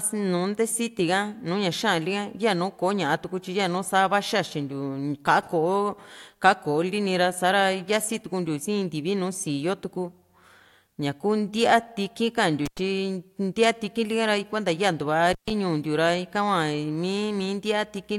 nùù nte siti ka nu ña xa´an lika yanu koña tuku tyi yanu iva sa yaxintiu ka´a ko´o ka´a ko´oli nira sa´ra yasintiuntiu sii in ntivi nùù síyoo tuku ñaku ntíaa tiki´n kantiutyi ntíaa tiki´n lika ra kuenta yantuari ñuu ntiu ra ika hua mii mi ntíaa tiki´n